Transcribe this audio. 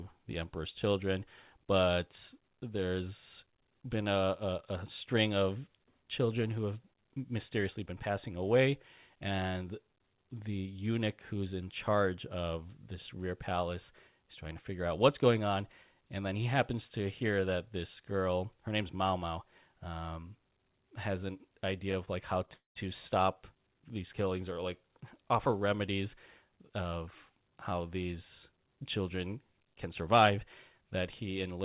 the emperor's children. But there's been a, a, a string of children who have mysteriously been passing away, and the eunuch who's in charge of this rear palace is trying to figure out what's going on. And then he happens to hear that this girl, her name's Mao Mao, um, has an idea of like how to stop these killings or like offer remedies of how these children can survive. That he